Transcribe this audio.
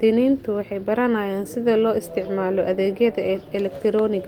Muwaadiniintu waxay baranayaan sida loo isticmaalo adeegyada elegtarooniga